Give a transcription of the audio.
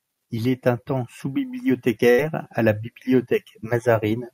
Il est un temps sous-bibliothécaire à la Bibliothèque Mazarine